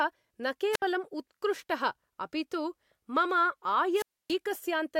न केवलम् उत्कृष्टः, अपि तु मम आयव्ययिकस्यान्तरे